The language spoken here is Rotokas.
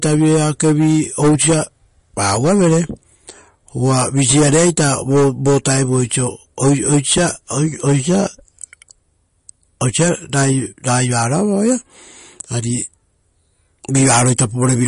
tavi eakevi ousa, va oua vere. Uva visi iarea ita vo tava vutao oiso, oisosa- ragai varoa vao ia, ari vavaro ita